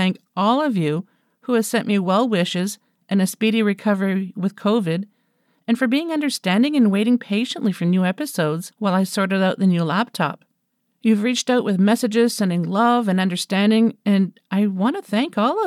thank all of you who have sent me well wishes and a speedy recovery with COVID, and for being understanding and waiting patiently for new episodes while I sorted out the new laptop. You've reached out with messages, sending love and understanding, and I want to thank all